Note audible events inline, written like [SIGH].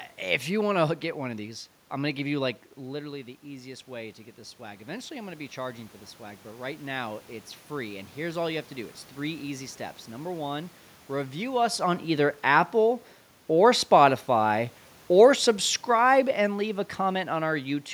if you want to [LAUGHS] get one of these, I'm going to give you like literally the easiest way to get the swag. Eventually, I'm going to be charging for the swag, but right now it's free. And here's all you have to do it's three easy steps. Number one, review us on either Apple or Spotify, or subscribe and leave a comment on our YouTube